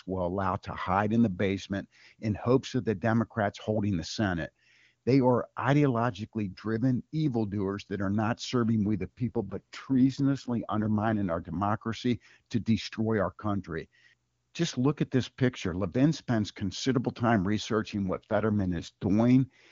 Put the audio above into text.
will allow to hide in the basement in hopes of the Democrats holding the Senate. They are ideologically driven evildoers that are not serving we the people, but treasonously undermining our democracy to destroy our country just look at this picture. Levin spends considerable time researching what Fetterman is doing